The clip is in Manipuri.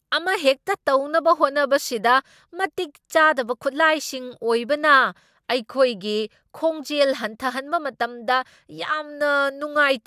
ꯑꯃꯍꯦꯛꯇ ꯇꯧꯅꯕ ꯍꯣꯠꯅꯕꯁꯤꯗ ꯃꯇꯤꯛ ꯆꯥꯗꯕ ꯈꯨꯠꯂꯥꯏꯁꯤꯡ ꯑꯣꯏꯕꯅ ꯑꯩꯈꯣꯏꯒꯤ ꯈꯣꯡꯖꯦꯜ ꯍꯟꯊꯍꯟꯕ ꯃꯇꯝꯗ ꯌꯥꯝꯅ ꯅꯨꯡꯉꯥꯏꯇꯕ